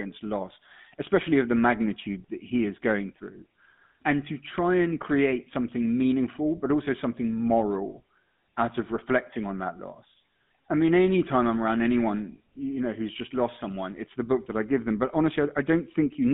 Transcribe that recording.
loss, especially of the magnitude that he is going through. And to try and create something meaningful, but also something moral out of reflecting on that loss. I mean, anytime I'm around anyone, you know, who's just lost someone, it's the book that I give them. But honestly, I, I don't think you